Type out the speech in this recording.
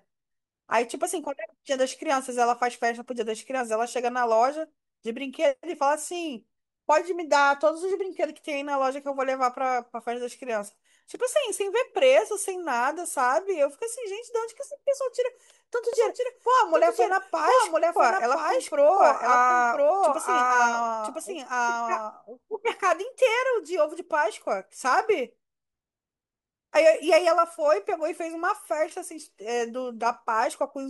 Aí, tipo assim, quando é o Dia das Crianças, ela faz festa pro Dia das Crianças, ela chega na loja de brinquedo e fala assim: pode me dar todos os brinquedos que tem aí na loja que eu vou levar pra, pra festa das crianças. Tipo assim, sem ver preço, sem nada, sabe? Eu fico assim, gente, de onde que essa pessoa tira tanto dinheiro? Pô, a mulher foi na Páscoa, ela comprou a, tipo assim, a, o merca- o mercado inteiro de ovo de Páscoa, sabe? Aí- e aí ela foi, pegou e fez uma festa assim, é, do, da Páscoa com